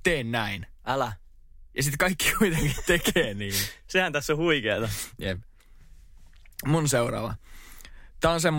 tee näin. Älä. Ja sitten kaikki kuitenkin tekee niin. Sehän tässä on huikeeta. Jep. Mun seuraava. Tämä on